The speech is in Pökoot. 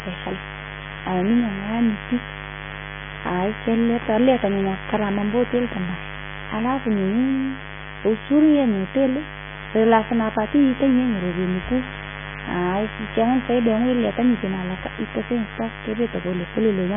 keshal aa mominye mwaanyi pich aai kelet. aletanyu nyo karam ombo hotel to nai. Alafu ye nyu mii. uzuri nyu ye hoteli reloi pat ryitonyi yee ropyenikwuaai icheny’anyi faideng’u. iletanyi chino alaka itosenyi stock kepetei polepole lenyoni.